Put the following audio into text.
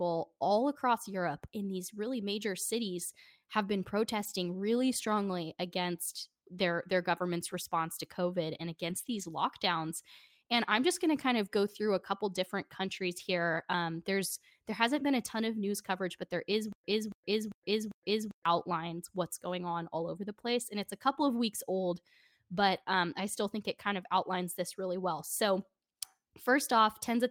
people all across Europe in these really major cities have been protesting really strongly against their their government's response to COVID and against these lockdowns. And I'm just going to kind of go through a couple different countries here. Um, there's there hasn't been a ton of news coverage, but there is outlines what's going on all over the place, and it's a couple of weeks old, but um, I still think it kind of outlines this really well. So First off, tens of